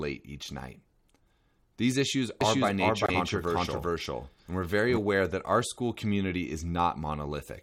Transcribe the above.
late each night. These issues are by nature controversial, and we're very aware that our school community is not monolithic.